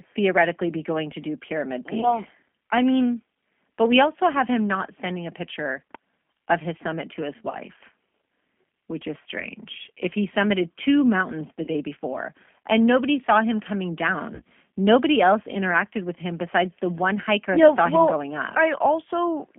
theoretically be going to do Pyramid Peak. I mean, but we also have him not sending a picture of his summit to his wife, which is strange. If he summited two mountains the day before and nobody saw him coming down, nobody else interacted with him besides the one hiker yeah, that saw well, him going up. I also